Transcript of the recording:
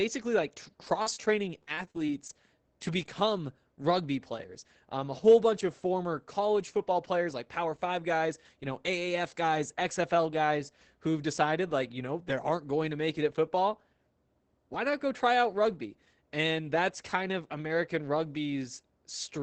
basically like t- cross training athletes to become rugby players. Um, a whole bunch of former college football players, like Power Five guys, you know, AAF guys, XFL guys, who've decided, like, you know, they aren't going to make it at football. Why not go try out rugby? And that's kind of American rugby's